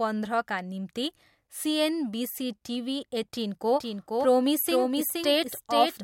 पन्ध्रका निम्ति CNBC TV एट्टिनको promising state of